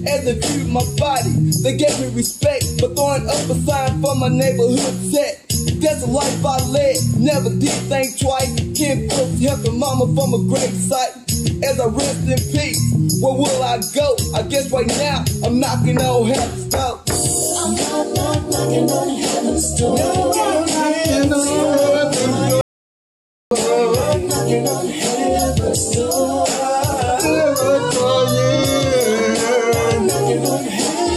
As they viewed my body, they gave me respect for throwing up a sign for my neighborhood set. That's the life I led, never did think twice. Can't Brooks, helping mama from a grave site. As I rest in peace, where will I go? I guess right now, I'm knocking on heaven's door. I'm knock knock knocking on heaven's door. no.